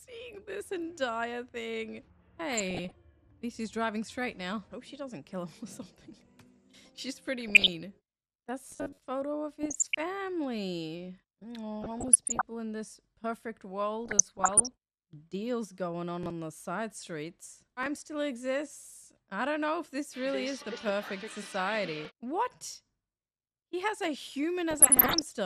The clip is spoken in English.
seeing this entire thing. Hey, at least he's driving straight now. Hope oh, she doesn't kill him or something. She's pretty mean. That's a photo of his family. Oh, homeless people in this perfect world as well. Deals going on on the side streets. Crime still exists. I don't know if this really is the perfect society. What? He has a human as a hamster.